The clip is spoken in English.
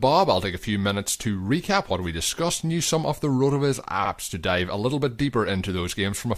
Bob, I'll take a few minutes to recap what we discussed and use some of the RotoViz apps to dive a little bit deeper into those games from a